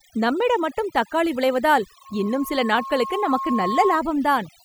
நம்மிடம் மட்டும் தக்காளி விளைவதால் இன்னும் சில நாட்களுக்கு நமக்கு நல்ல லாபம் தான்